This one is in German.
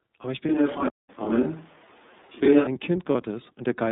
Aber ich bin ja frei. Amen. Ich bin ja ein Kind Gottes und der Geist